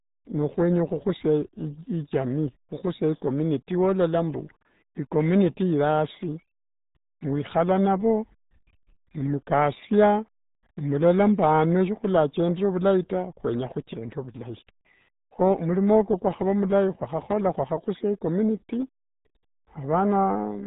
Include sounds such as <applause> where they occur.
Nokhwenya khukhusia <hesitation> ijamii khukhusia icommunity wolola mbu icommunity ikasi niwikhala navo n mukasia nimulola mbu ano shihwalachendere vulai taa, hwenya khuchende vulai. Kho murimo ko kwakhava mulai khwakhakhola khwakhakhusia icommunity avana